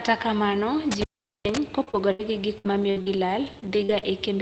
Kata kamano, kopogore gi gik mamiyo gilal, dhiga e kembe